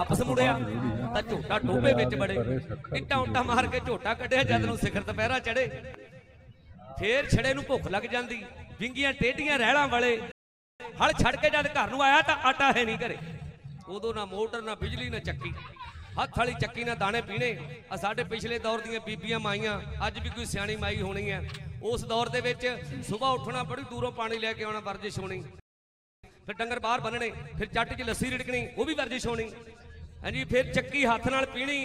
ਵਾਪਸ ਮੁੜਿਆ ਤਾਂ ਝੋਟਾ ਟੋਬੇ ਵਿੱਚ ਬੜੇ ਇੱਟਾਂ ਉੱਟਾਂ ਮਾਰ ਕੇ ਝੋਟਾ ਕੱਢਿਆ ਜਦ ਨੂੰ ਸਿਖਰ ਦੁਪਹਿਰਾ ਚੜੇ ਫੇਰ ਛੜੇ ਨੂੰ ਭੁੱਖ ਲੱਗ ਜਾਂਦੀ ਵਿੰਗੀਆਂ ਟੇਡੀਆਂ ਰਹਿਲਾਂ ਵਾਲੇ ਹਲ ਛੱਡ ਕੇ ਜਦ ਘਰ ਨੂੰ ਆਇਆ ਤਾਂ ਆਟਾ ਹੈ ਨਹੀਂ ਘਰੇ ਉਦੋਂ ਨਾ ਮੋਟਰ ਨਾ ਬਿਜਲੀ ਨਾ ਚੱਕੀ ਹੱਥ ਵਾਲੀ ਚੱਕੀ ਨਾਲ ਦਾਣੇ ਪੀਣੇ ਆ ਸਾਡੇ ਪਿਛਲੇ ਦੌਰ ਦੀਆਂ ਬੀਬੀਆਂ ਮਾਈਆਂ ਅੱਜ ਵੀ ਕੋਈ ਸਿਆਣੀ ਮਾਈ ਹੋਣੀ ਆ ਉਸ ਦੌਰ ਦੇ ਵਿੱਚ ਸਵੇਰ ਉੱਠਣਾ ਬੜੀ ਦੂਰੋਂ ਪਾਣੀ ਲੈ ਕੇ ਆਉਣਾ ਵਰਜਿਸ਼ ਹੋਣੀ ਫਿਰ ਡੰਗਰ ਬਾਹਰ ਬੰਨਣੇ ਫਿਰ ਚੱਟ 'ਚ ਲੱਸੀ ਰਿੜਕਣੀ ਉਹ ਵੀ ਵਰਜਿਸ਼ ਹੋਣੀ ਹਾਂਜੀ ਫਿਰ ਚੱਕੀ ਹੱਥ ਨਾਲ ਪੀਣੀ